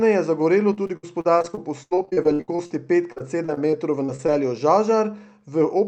je zagorelo tudi gospodarsko poslopje velikosti pet krat sedem metrov v naselju Žažar v